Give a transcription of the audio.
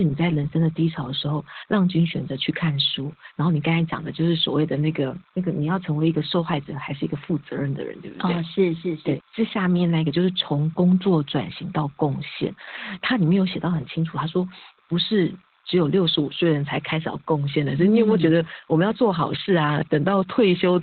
你在人生的低潮的时候，让君选择去看书。然后你刚才讲的，就是所谓的那个那个，你要成为一个受害者，还是一个负责任的人，对不对？哦，是是是，对，这下面那个就是从工作转型到贡献，它里面有写到很清楚，他说不是。只有六十五岁人才开始要贡献的，所以你有没有觉得我们要做好事啊？等到退休